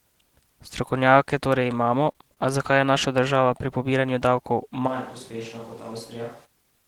Strokovnjake torej imamo, a zakaj je naša država pri pobiranju davkov manj uspešna kot Avstrija?